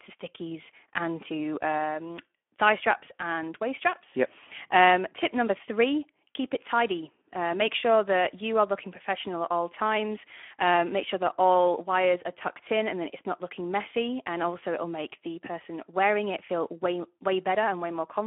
to stickies, and to um, thigh straps and waist straps. Yep. Um, tip number three: keep it tidy. Uh, make sure that you are looking professional at all times. Um, make sure that all wires are tucked in and that it's not looking messy. And also, it'll make the person wearing it feel way, way better and way more